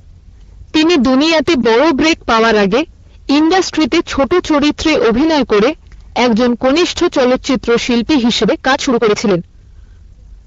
তিনি দুনিয়া তে বড় ব্রেক পাওয়ার আগে ইন্ডাস্ট্রিতে ছোট চরিত্রে অভিনয় করে একজন কনিষ্ঠ চলচ্চিত্র শিল্পী হিসেবে কাজ শুরু করেছিলেন।